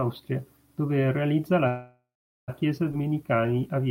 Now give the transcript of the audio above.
Austria, dove realizza la chiesa Domenicani a